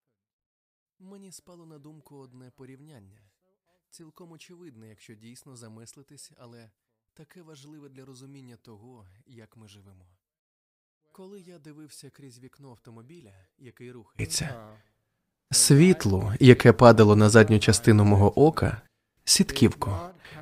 Мені спало на думку одне порівняння цілком очевидне, якщо дійсно замислитись, але таке важливе для розуміння того, як ми живемо. Коли я дивився крізь вікно автомобіля, який рухається, світло, яке падало на задню частину мого ока, сітківку,